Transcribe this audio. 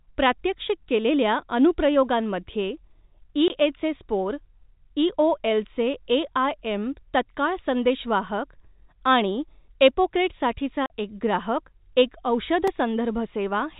प्रात्यक्षिक केलेल्या अनुप्रयोगांमध्ये इएचे स्पोअर, एओएलचे एआयएम तत्काळ संदेशवाहक आणि एपोक्रेट्ससाठीचा एक ग्राहक, एक औषध संदर्भ सेवा